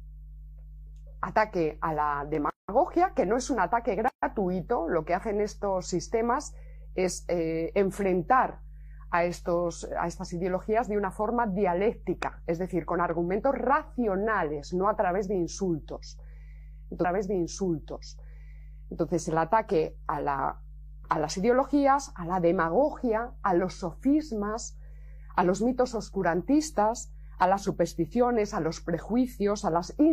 Ataque a la demagogia, que no es un ataque gratuito, lo que hacen estos sistemas es eh, enfrentar a, estas ideologías de una forma dialéctica, es decir, con argumentos racionales, no a través de insultos. Entonces, el ataque a las ideologías, a la demagogia, a los sofismas, a los mitos oscurantistas, a las supersticiones, a los prejuicios, a las